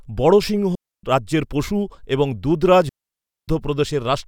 বড়সিংহ রাজ্যের পশু এবং দুধরাজ মধ্যপ্রদেশের